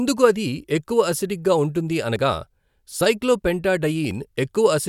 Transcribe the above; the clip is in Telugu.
ఎందుకు అది ఎక్కువ అసిడిక్ గా ఉంటుంది అనగా సైక్లోపెంటాడఈన్ ఎక్కువ